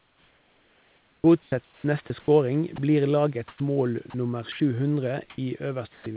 Godsets neste scoring blir lagets mål nummer 700 i øverste